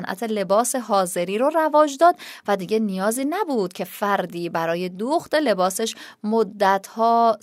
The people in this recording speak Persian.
صنعت لباس حاضری رو رواج داد و دیگه نیازی نبود که فردی برای دوخت لباسش مدتها